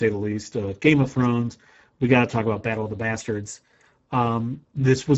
say the least, uh, Game of Thrones, we got to talk about Battle of the Bastards. Um, this was